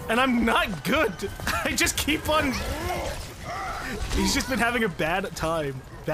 and I'm not good. I just keep on. He's just been having a bad time.